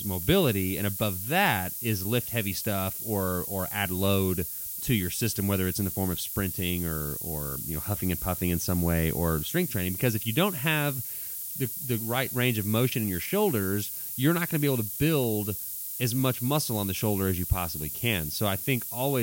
mobility, and above that is lift heavy stuff or or add load to your system, whether it's in the form of sprinting or or you know huffing and puffing in some way or strength training. Because if you don't have the the right range of motion in your shoulders, you're not going to be able to build as much muscle on the shoulder as you possibly can. So I think always